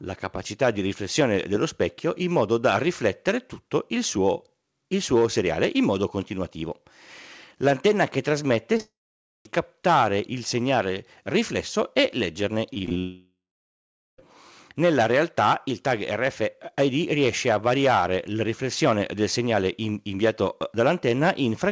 la capacità di riflessione dello specchio in modo da riflettere tutto il suo, il suo seriale in modo continuativo. L'antenna che trasmette captare il segnale riflesso e leggerne il, Nella realtà il tag RFID riesce a variare la riflessione del segnale inviato dall'antenna in